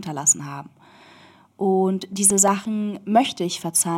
hinterlassen haben. Und diese Sachen möchte ich verzeihen,